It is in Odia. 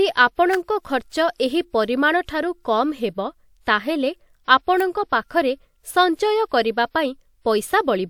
ଆପଣଙ୍କ ଖର୍ଚ୍ଚ ଏହି ପରିମାଣଠାରୁ କମ୍ ହେବ, ତାହେଲେ ଆପଣଙ୍କ ପାଖରେ ସଞ୍ଚୟ କରିବା ପାଇଁ ପଇସା ବଳିବ